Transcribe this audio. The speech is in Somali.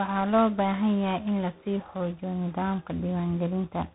Waxa loo baahan yahay in la sii xoojiyo nidaamka diiwaangelinta.